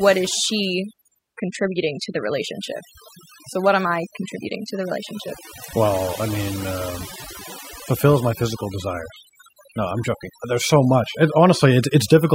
what is she contributing to the relationship. So, what am I contributing to the relationship? Well, I mean, uh, fulfills my physical desires. No, I'm joking. There's so much. It, honestly, it's, it's difficult